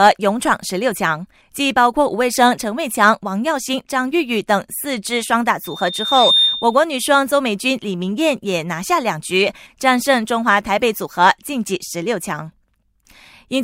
勇闯十六强。继包括吴卫生、陈伟强、王耀新、张玉宇等四支双打组合之后，我国女双邹美君、李明艳也拿下两局，战胜中华台北组合，晋级十六强。英